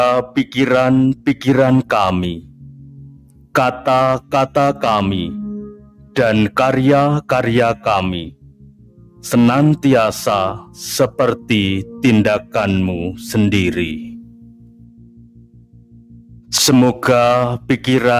pikiran-pikiran kami, kata-kata kami, dan karya-karya kami senantiasa seperti tindakanmu sendiri. Semoga